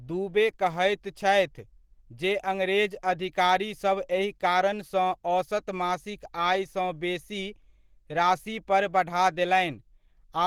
दुबे कहैत छथि, जे अङरेज अधिकारीसभ एहि कारणसँ औसत मासिक आयसँ बेसी राशि पर बढ़ा देलनि